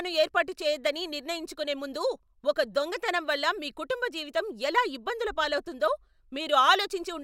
ఏర్పాటు చేయొద్దని నిర్ణయించుకునే ముందు ఒక దొంగతనం వల్ల మీ కుటుంబ జీవితం ఎలా ఇబ్బందుల పాలవుతుందో మీరు ఆలోచించి